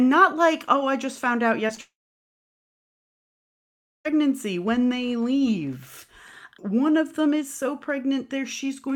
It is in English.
And not like, oh, I just found out yesterday. pregnancy when they leave. One of them is so pregnant there she's going